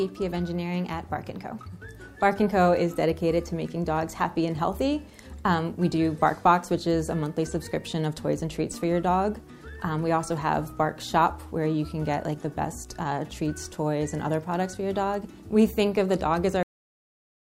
VP of Engineering at Bark & Co. Bark & Co is dedicated to making dogs happy and healthy. Um, we do BarkBox, which is a monthly subscription of toys and treats for your dog. Um, we also have Bark Shop where you can get like the best uh, treats, toys, and other products for your dog. We think of the dog as our